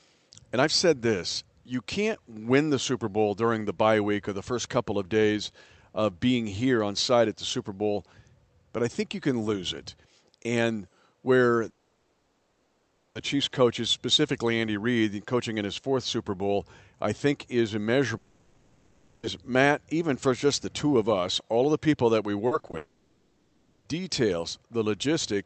and I've said this you can't win the Super Bowl during the bye week or the first couple of days of being here on site at the Super Bowl, but I think you can lose it. And where the Chiefs coaches, specifically Andy Reid, coaching in his fourth Super Bowl, I think is immeasurable Because, Matt, even for just the two of us, all of the people that we work with, details, the logistics